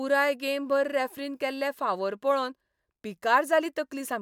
पुराय गेमभर रॅफ्रीन केल्ले फावोर पळोवन पिकार जाली तकली